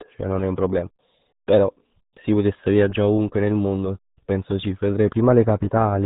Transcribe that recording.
Ceh non è un problema. Però si putess viaggià ovunque nel mondo penso, sì, vedrei prima le capitali